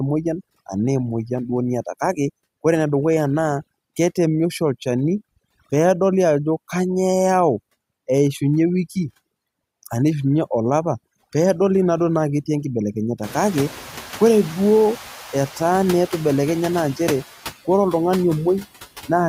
emoyian, enaa emoyian duoo niata. kake ore ene dukuya naa, ketemi oshi olchani pee edoli ajo kainyioo eyau eishunye ewiki, anaa eishunye olapa, pee edoli naa duoo ena ketii enkibelekenyata, kake ore duo etaa naa eitu ibelekenya naa nchere, ore oltungani omuoi naa